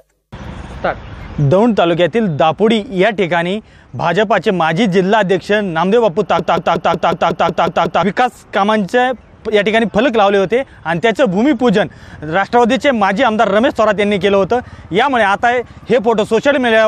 पाहूयात दौंड तालुक्यातील दापोडी या ठिकाणी भाजपाचे माजी जिल्हाध्यक्ष नामदेव बापू ताकवणे विकास कामांचे या ठिकाणी फलक लावले होते आणि त्याचं भूमिपूजन राष्ट्रवादीचे माजी आमदार रमेश थोरात यांनी केलं होतं यामुळे आता हे फोटो सोशल मीडियावरती